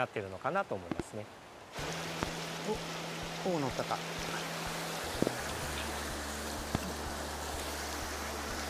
ってるのかなと思いますね。おこう乗ったか